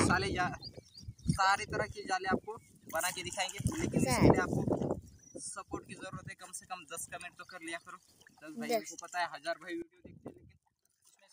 साले जा सारी तरह के जाले आपको बना के दिखाएंगे लेकिन हाँ। इसके लिए आपको सपोर्ट की जरूरत है कम से कम दस कमेंट तो कर लिया करो दस भाई को पता है हजार भाई वीडियो देखते हैं लेकिन उसमें